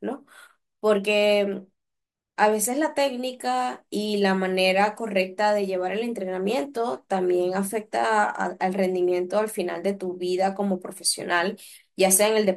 ¿no? Porque a veces la técnica y la manera correcta de llevar el entrenamiento también afecta a- al rendimiento al final de tu vida como profesional, ya sea en el